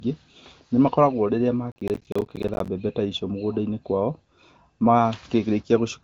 nĩmakoragũo rĩrĩa makĩrĩkia gũkĩgetha mbembe ta icio mũgũndainĩ kwao, makĩrĩkia